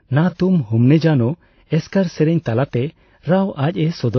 ᱱᱟ ᱛᱩᱢ ᱦᱩᱢᱱᱮ ᱡᱟᱱᱳ ᱮᱥᱠᱟᱨ ᱥᱮᱨᱮᱧ ᱛᱟᱞᱟᱛᱮ ᱨᱟᱣ ᱟᱡ ᱮ ᱥᱚᱫᱚᱨ